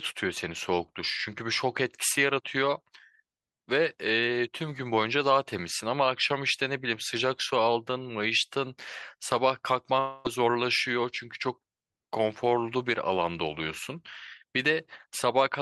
tutuyor seni soğuk duş çünkü bir şok etkisi yaratıyor ve eee, tüm gün boyunca daha temizsin ama akşam işte ne bileyim sıcak su aldın, mayıştın, sabah kalkman zorlaşıyor çünkü çok konforlu bir alanda oluyorsun. Bir de sabaha